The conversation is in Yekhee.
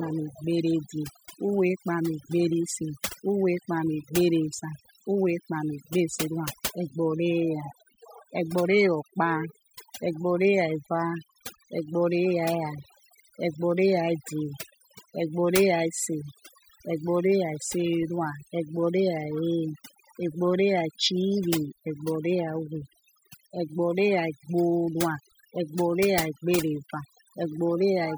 ikpami igbere edge̱, uwe̱ ikpami igberi ise̱, uwe̱ ikpami igbere esa̱, uwe̱ ikpami igbe isersua, egbori era, egbori era okpa, egbori era eva, egbori era era, egbori era edge, egbori era ise̱, egbori era iserua, egbori era ere, egbori era itchiri, egbori era̱ u̱we, egbori era igborua, egbori era igbe eva, egbori era